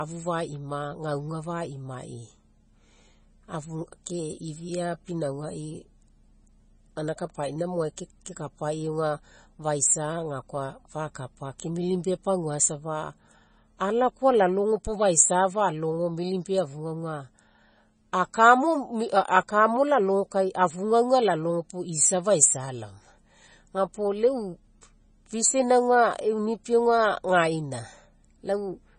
afu fa'ima gauga fa'imai. ke ifia pinaugai gaina kapaina mo gae kekapaii aga faisaa ga koa fakapa. Ke milne bay pagua safa, alakoa alalogo ga puo faisa falogo milne bay afuga aga, aka mo lalogo kai afuga aga alalogo puo isa faisa laoma. Ga puo leu vision aga e'u nipi gaina, lau